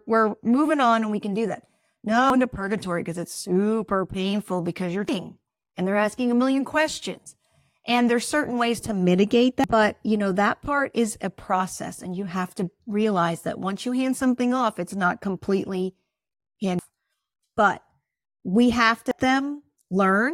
we're moving on and we can do that no into purgatory because it's super painful because you're training and they're asking a million questions and there's certain ways to mitigate that but you know that part is a process and you have to realize that once you hand something off it's not completely handed off but we have to them learn